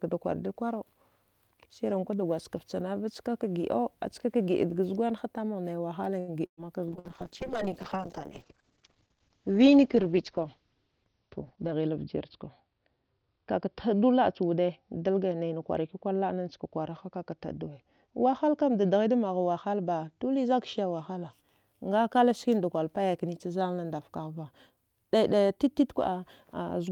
kwardir kwaru sirankwad gwadjgaft chana vaskak ghiəau askaka giəa dga zgwanha tama naiwahalan giəamak zgwanha chimanika hankale vainika rvichka to daghila vgirchka kakataədu lachude dalge naina kwarakikwar laənanchak kwara ha kakataəduwa wahalkam da dghaida magha wahalba ngakalach skinada dakwal payaknichzalna ndavkaghva daidai titikwa a